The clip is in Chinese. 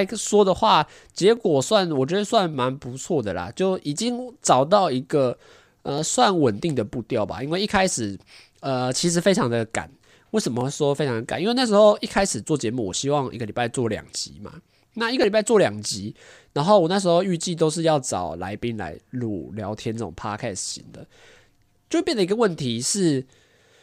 说的话，结果算我觉得算蛮不错的啦，就已经找到一个呃算稳定的步调吧。因为一开始呃其实非常的赶，为什么说非常赶？因为那时候一开始做节目，我希望一个礼拜做两集嘛，那一个礼拜做两集。然后我那时候预计都是要找来宾来录聊天这种 podcast 型的，就变得一个问题是，